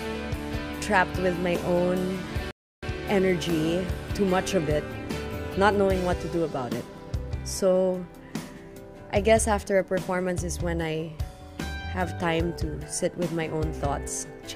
trapped with my own energy, too much of it, not knowing what to do about it. So I guess after a performance is when I have time to sit with my own thoughts,